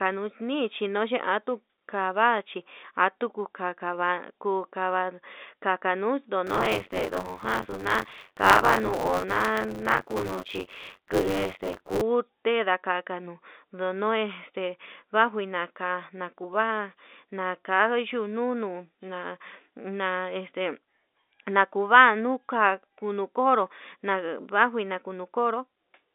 nunichi noi ña'a atuu kavate atuu kuu kakava kakavachi ndikanuu ndono ste nunujaxu na'a kava nuu nuna nuu nunu chí, ku este kute ndakanu ndunu este vanjuna nakuva'a naka yu'u nunu na na este nakuva nuu ka kunuu konró na njujuina ndukunu konró.